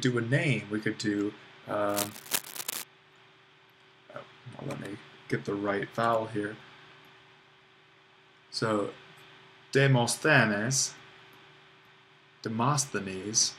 do a name. We could do, um, oh, let me get the right vowel here. So, Demosthenes, Demosthenes,